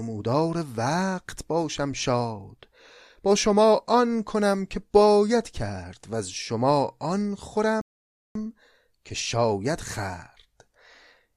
نمودار وقت باشم شاد با شما آن کنم که باید کرد و از شما آن خورم که شاید خرد